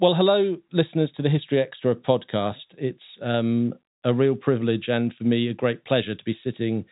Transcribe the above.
Well, hello, listeners to the History Extra podcast. It's um, a real privilege and for me a great pleasure to be sitting